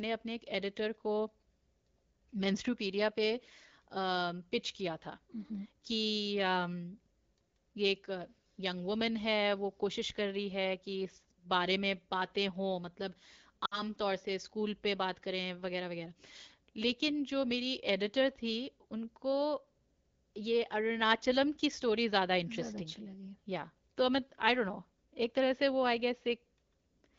मैंने अपने एक एडिटर को मेंस्ट्रूपीडिया पे पिच किया था हम्म, कि um, ये एक यंग वुमेन है वो कोशिश कर रही है कि इस बारे में बातें हों मतलब आम तौर से स्कूल पे बात करें वगैरह वगैरह लेकिन जो मेरी एडिटर थी उनको ये अरुणाचलम की स्टोरी ज़्यादा इंटरेस्टिंग या तो मैं आई डोंट नो एक तरह से वो आई गेस एक